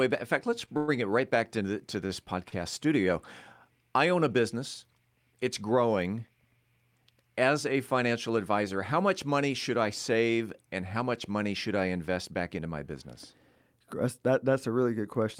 way back. In fact, let's bring it right back to the, to this podcast studio. I own a business. It's growing. As a financial advisor, how much money should I save and how much money should I invest back into my business? That's, that, that's a really good question.